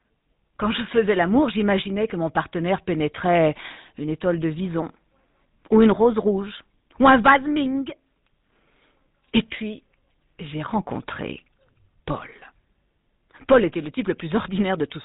Quand je faisais l'amour, j'imaginais que mon partenaire pénétrait une étole de vison, ou une rose rouge, ou un vase Ming. Et puis, j'ai rencontré Paul. Paul était le type le plus ordinaire de tous